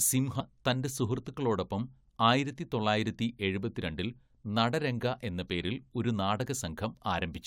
സിംഹ തന്റെ സുഹൃത്തുക്കളോടൊപ്പം ആയിരത്തി തൊള്ളായിരത്തി എഴുപത്തിരണ്ടില്‍ നടരംഗ എന്ന പേരിൽ ഒരു നാടക സംഘം ആരംഭിച്ചു.